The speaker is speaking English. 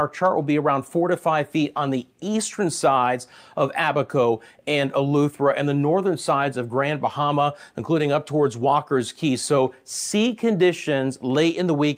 our chart will be around four to five feet on the eastern sides of Abaco and Eleuthera and the northern sides of Grand Bahama, including up towards Walker's Cay. So sea conditions late in the